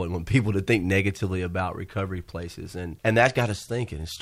wouldn't want people to think negatively about recovery places. And and that got us thinking and stirred